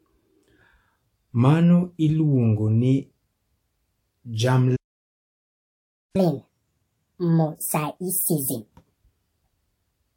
Mano iluongo ni germline mosaicism.